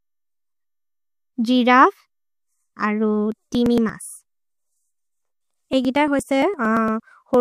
जिरफ्, अरु तिमि मस् ए गि त होइछे